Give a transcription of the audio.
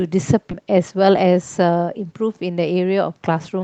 discipline as well as uh improve in the area of classroom